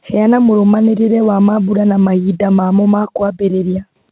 heana mũrũmanĩrĩre wa mambura na mahinda mamo makwambĩrĩria